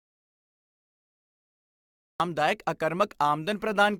ਆਰਾਮਦਾਇਕ ਅਕਰਮਕ ਆਮਦਨ ਪ੍ਰਦਾਨ